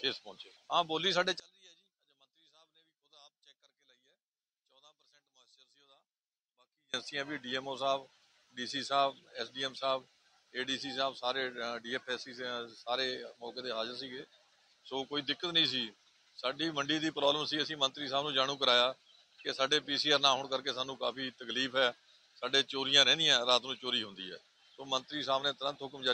ਠੇਸ ਪਹੁੰਚੇ ਆ ਬੋਲੀ ਸਾਡੇ ਚੱਲ ਰਹੀ ਹੈ ਜੀ ਅਜ ਮੰਤਰੀ ਸਾਹਿਬ ਨੇ ਵੀ ਖੁਦ ਆਪ ਚੈੱਕ ਕਰਕੇ ਲਈ ਹੈ 14% ਮੌਇਸਚਰ ਸੀ ਉਹਦਾ ਬਾਕੀ ਏਜੰਸੀਆਂ ਵੀ ਡੀਐਮਓ ਸਾਹਿਬ ਡੀਸੀ ਸਾਹਿਬ ਐਸਡੀਐਮ ਸਾਹਿਬ ਏਡੀਸੀ ਸਾਹਿਬ ਸਾਰੇ ਡੀਐਫਐਸਸੀ ਸਾਰੇ ਮੌਕੇ ਤੇ ਹਾਜ਼ਰ ਸੀਗੇ ਸੋ ਕੋਈ ਦਿੱਕਤ ਨਹੀਂ ਸੀ ਸਾਡੀ ਮੰਡੀ ਦੀ ਪ੍ਰੋਬਲਮ ਸੀ ਅਸੀਂ ਮੰਤਰੀ ਸਾਹਿਬ ਨੂੰ ਜਾਣੂ ਕਰਾਇਆ ਕਿ ਸਾਡੇ ਪੀਸੀਆਰ ਨਾ ਹੋਣ ਕਰਕੇ ਸਾਨੂੰ ਕਾਫੀ ਤਕਲੀਫ ਹੈ ਸਾਡੇ ਚੋਰੀਆਂ ਰਹਿੰਦੀਆਂ ਰਾਤ ਨੂੰ ਚੋਰੀ ਹੁੰਦੀ ਹੈ ਸੋ ਮੰਤਰੀ ਸਾਹਿਬ ਨੇ ਤੁਰੰਤ ਹੁਕਮ ਜਾਰੀ